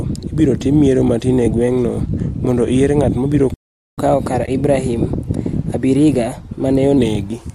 mabiro, ibiro tim yiero matini e gwenig'no monido oyier nig'at mabiro kawo kar Ibrahim Abiriga ma ni e oni egi.